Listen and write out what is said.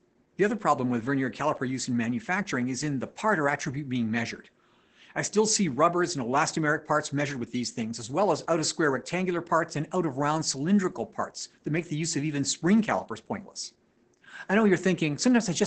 The other problem with vernier caliper use in manufacturing is in the part or attribute being measured. I still see rubbers and elastomeric parts measured with these things, as well as out of square rectangular parts and out of round cylindrical parts that make the use of even spring calipers pointless. I know you're thinking, sometimes I just